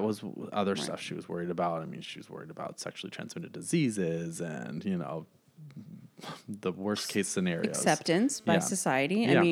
was other right. stuff she was worried about. I mean, she was worried about sexually transmitted diseases and, you know, the worst case scenario acceptance by yeah. society. Yeah. I